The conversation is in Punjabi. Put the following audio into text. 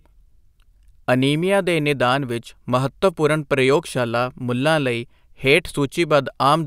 ਅਨੀਮੀਆ ਦੇ ਨਿਦਾਨ ਵਿੱਚ ਮਹੱਤਵਪੂਰਨ ਪ੍ਰਯੋਗਸ਼ਾਲਾ ਮੁੱਲਾਂ ਲਈ ਹੇਠ ਸੂਚੀਬੱਧ ਆਮ